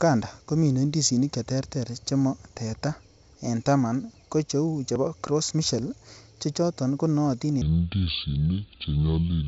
Moganda komine ndisinik cheterter chemo teta, en taman ko cheu chebo Gros Michel, che choton konootin en ndisinik che nyolilen